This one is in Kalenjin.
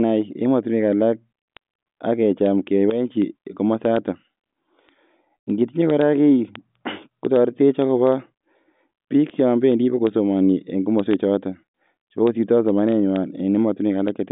alak ak kecham kewechi komosoto, ingitinye koraa koroi kotoretech akobo bik chon bendi bokosomoni en komoswechoton chebo kosiptoo somanenyuan en emotinuek alak